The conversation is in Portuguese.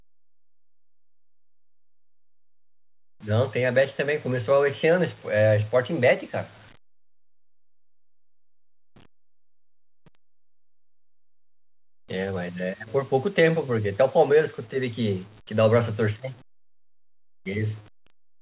Não, tem a bet também. Começou esse ano, Sp- é, Sporting Bet, cara. É, mas é por pouco tempo, porque até o Palmeiras que teve que, que dar o braço a torcer.